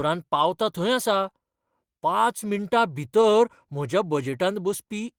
स्टोरांत पावतां थंय आसां, पांच मिनटां भितर म्हज्या बजेटांत बसपी